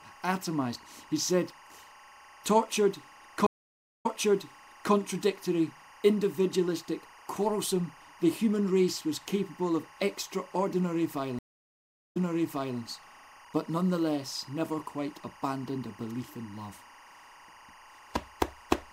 Atomized. He said, Tortured, contradictory, individualistic, quarrelsome, the human race was capable of extraordinary violence, but nonetheless never quite abandoned a belief in love.